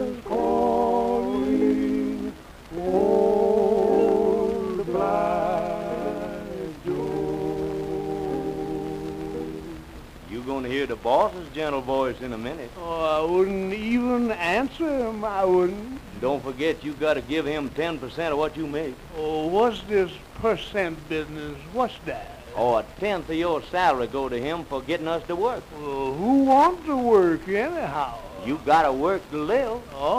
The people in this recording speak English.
You're going to hear the boss's gentle voice in a minute. Oh, I wouldn't even answer him. I wouldn't. Don't forget, you got to give him 10% of what you make. Oh, what's this percent business? What's that? Oh, a tenth of your salary go to him for getting us to work. Well, who wants to work anyhow? You got to work to live. Oh,